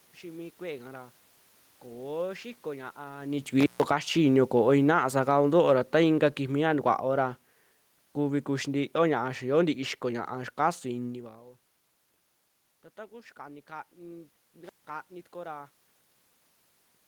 xii mi kuu'e kara ko'o xiko ñaa'a no tikui kachi inio ko'óo ina'a sakao ntuoo ra, ta ika kijii mia ntukuaao ra kuvi kuxiintio ñaa'a xiaa yoo ntii xiko ñaa'a, xaa kasuu inivao ta takuu xaa kan- n kanii tukuora